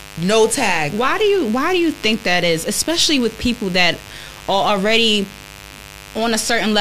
No tag. Why do you why do you think that is? Especially with people that are already on a certain